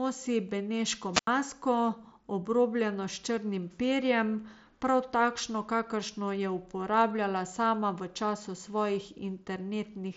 nosi beneško masko, obrobljeno s črnim perjem, prav takšno, kakršno je uporabljala sama v času svojih internetnih